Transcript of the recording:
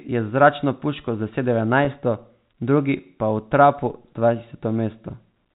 je z zračno puško zasedel enajsto, drugi pa v trapu dvajseto mesto.